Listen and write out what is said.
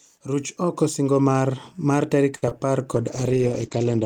Ruch oko singo mar mar tarik apar kod ariyo e kalenda